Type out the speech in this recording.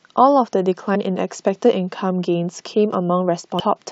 all of the decline in expected income gains came among respondents top